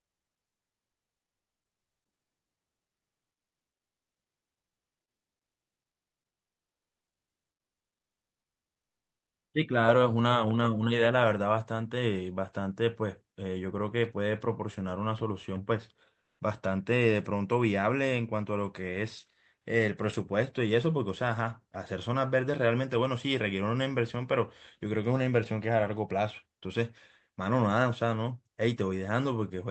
Sí, claro, es una, una, una idea, la verdad, bastante, bastante, pues, eh, yo creo que puede proporcionar una solución, pues, bastante de pronto viable en cuanto a lo que es eh, el presupuesto y eso, porque, o sea, ajá, hacer zonas verdes realmente, bueno, sí, requiere una inversión, pero yo creo que es una inversión que es a largo plazo. Entonces, mano, nada, o sea, no, hey, te voy dejando porque